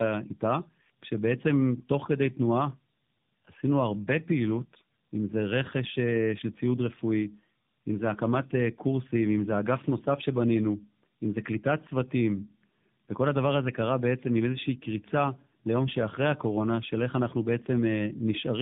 איתה, כשבעצם תוך כדי תנועה עשינו הרבה פעילות, אם זה רכש אה, של ציוד רפואי, אם זה הקמת אה, קורסים, אם זה אגף נוסף שבנינו, אם זה קליטת צוותים, וכל הדבר הזה קרה בעצם עם איזושהי קריצה ליום שאחרי הקורונה, של איך אנחנו בעצם נשארים.